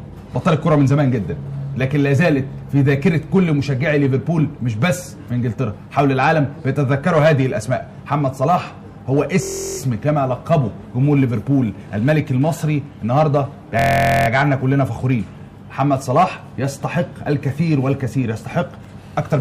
بطل الكره من زمان جدا لكن لا زالت في ذاكره كل مشجعي ليفربول مش بس في انجلترا حول العالم بيتذكروا هذه الاسماء محمد صلاح هو اسم كما لقبه جمهور ليفربول الملك المصري النهارده بيجعلنا كلنا فخورين محمد صلاح يستحق الكثير والكثير يستحق اكتر